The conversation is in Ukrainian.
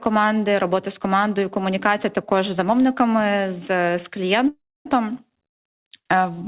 команди, робота з командою, комунікація також з замовниками, з, з клієнтом. В